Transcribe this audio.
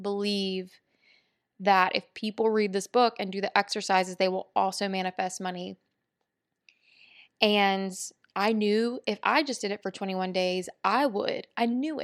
believe that if people read this book and do the exercises, they will also manifest money. And I knew if I just did it for 21 days, I would. I knew